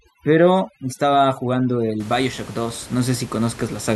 pero estaba jugando el BioShock dos No sé si conozcas la saga